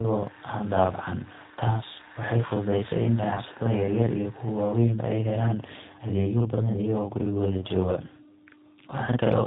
aan daabacan. Taas waxay fududeysay in ganacsatada yaryar iyo kuwa waaweynba ay helaan adeegyo badan iyagoo gurigooda jooga. Waxa kale oo